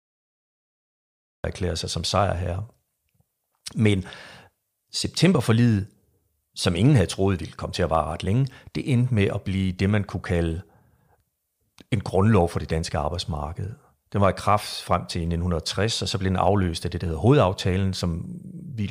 sige, erklærer sig som sejrherre. Men september septemberforlidet som ingen havde troet ville komme til at vare ret længe, det endte med at blive det, man kunne kalde en grundlov for det danske arbejdsmarked. Den var i kraft frem til 1960, og så blev den afløst af det, der hedder hovedaftalen, som hviler